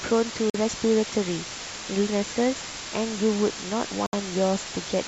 prone to respiratory illnesses and you would not want yours to get